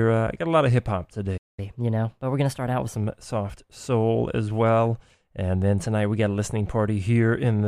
uh, I got a lot of hip hop today, you know, but we're gonna start out with some soft soul as well. And then tonight we got a listening party here in